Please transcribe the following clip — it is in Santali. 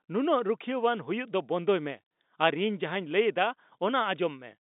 ᱱᱩᱱᱟᱹᱜ ᱨᱩᱠᱷᱤᱭᱟᱹᱣᱟᱱ ᱦᱩᱭᱩᱜ ᱫᱚ ᱵᱚᱱᱫᱚᱭ ᱢᱮ ᱟᱨ ᱤᱧ ᱡᱟᱦᱟᱧ ᱞᱟᱹᱭ ᱮᱫᱟ ᱚᱱᱟ ᱟᱸᱧᱡᱚᱢ ᱢᱮ ᱾